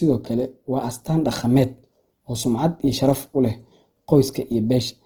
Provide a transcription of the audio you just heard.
sidoo kale waa astaan dhaqameed oo sumcad iyo sharaf u leh qoyska iyo beesha,